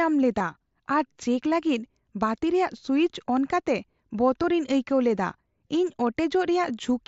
ᱧᱟᱢ ᱞᱮᱫᱟ ᱟᱨ ᱪᱮᱠ ᱞᱟᱹᱜᱤᱫ ᱵᱟᱹᱛᱤ ᱨᱮᱭᱟᱜ ᱥᱩᱭᱤᱪ ᱚᱱ ᱠᱟᱛᱮ ᱵᱚᱛᱚᱨᱤᱧ ᱟᱹᱭᱠᱟᱹᱣ ᱞᱮᱫᱟ ᱾ ᱤᱧ ᱚᱴᱮᱡᱚᱜ ᱨᱮᱭᱟᱜ ᱡᱷᱩᱸᱠᱤ